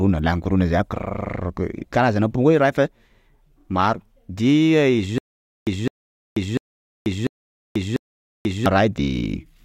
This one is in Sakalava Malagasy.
langorona zany krrrraoka karazana aponga ze raha io fa maro, de izy io raha io de,